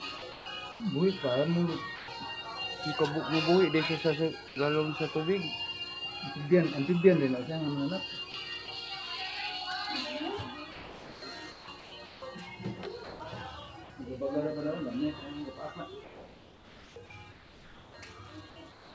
Buhi pa, mong Ikabuk mo buhi din siya sa lalong sa tubig. Ampibyan, ampibyan din ako siya ng ano, anak. Bagara pa daw, dami. Ang